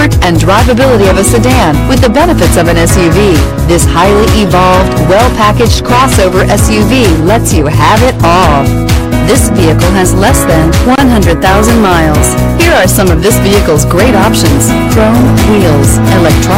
and drivability of a sedan with the benefits of an SUV. This highly evolved, well-packaged crossover SUV lets you have it all. This vehicle has less than 100,000 miles. Here are some of this vehicle's great options. Chrome wheels, electronic